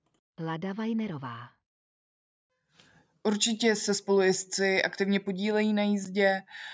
Lada Vajnerová Určitě se spolujezdci aktivně podílejí na jízdě